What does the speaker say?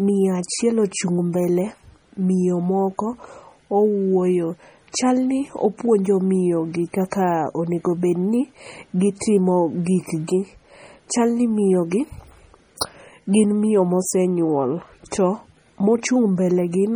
miyo achiel ochung mbele miyo moko owuoyo chal ni opuonjo miyo gi kaka onego be ni gi timo gik gi. Chal ni miyo gi gin miyi mosenyuol to mo chung mbele gi